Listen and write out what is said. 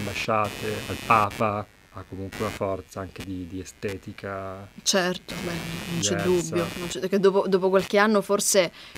ambasciate, al Papa, ha comunque una forza anche di, di estetica. Certo, cioè, beh, non c'è dubbio. Non c'è, dopo, dopo, qualche anno forse